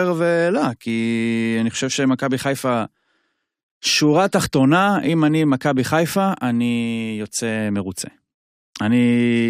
ולא, כי אני חושב שמכבי חיפה... שורה תחתונה, אם אני מכבי חיפה, אני יוצא מרוצה. אני